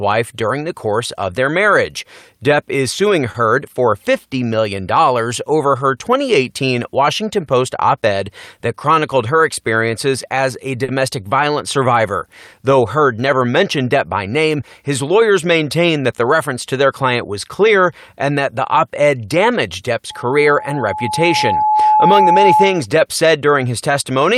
wife during the course of their marriage. Depp is suing Heard for $50 million over her 2018 Washington Post op ed that chronicled her experiences as a domestic violence survivor. Though Heard never mentioned Depp by name, his lawyers maintain that the reference to their client was clear and that the op ed damaged Depp's career and reputation. Among the many things Depp said during his testimony,